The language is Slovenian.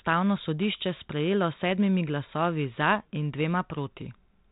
ustavno sodišče sprejelo s sedmimi glasovi za in dvema proti.